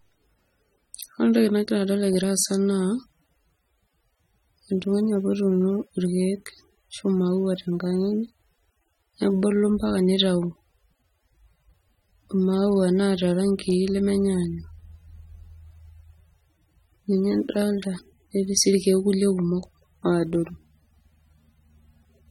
Ore entoki nagira adol egira aasa naa oltung'ani apa otuuno irkeek ashu a maua tenkang' enye, nebulu mpaka nitau i maua naata rangi i lemenyaanyuk. Ninye adolta netii sii irkulie keek kumok adoru.